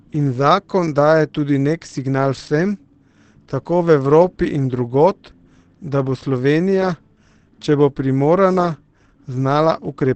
In zakon daje tudi nek signal vsem, tako v Evropi in drugod, da bo Slovenija, če bo primorana, znala